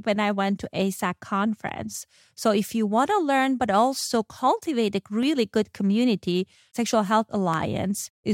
when I went to AASECT conference. So if you want to learn but also cultivate a really good community, Sexual Health Alliance